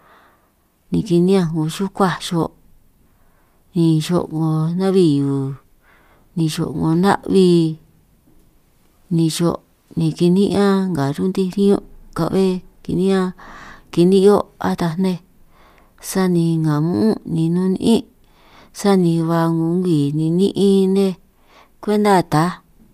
ni kini'ñanj 'ngo xukuaj xo' ni xo' 'ngo na'bi hiu ni xo' 'ngo na'bi, ni xo' ni kini'ñan nga runtij riñun' ka'be kiniñan kini'hio' ataj nej, sani nga muún' ni nun niín' sani ba 'ngo nwii ni ni'in nej kwenta taaj,